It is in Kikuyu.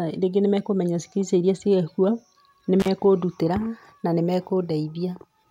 rĩngĩ nĩ mekũmenya Skiza iria ciĩ kuo. Nĩmekũndutĩra na nĩmekũndeithia.